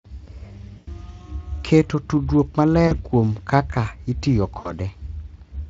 Keto tudruok maler kuom kaka itiyo kode,